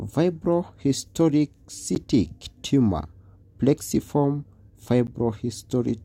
fibrohistriocytic tumor plexiform fibrohistiocytic